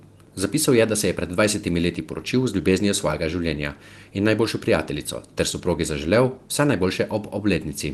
Zapisal je, da se je pred dvajsetimi leti poročil z ljubeznijo svojega življenja in najboljšo prijateljico ter soprogi zaželel vse najboljše ob obletnici.